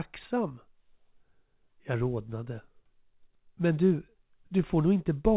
tacksam. Jag rodnade. Men du, du får nog inte